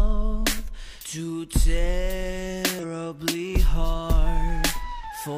love too terribly hard